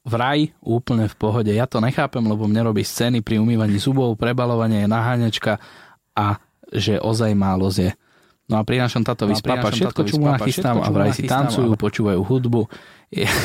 v raj úplne v pohode. Ja to nechápem, lebo mne robí scény pri umývaní zubov, prebalovanie, naháňačka a že ozaj málo zje. No a prinášam táto vyspapa všetko, čo mu nachystám a vraj si tancujú, počúvajú hudbu,